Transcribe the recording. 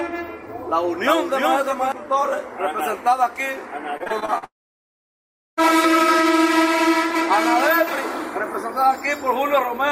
CAODON, la Unión de Maestros Conductores, representada aquí por representada aquí por Julio Romero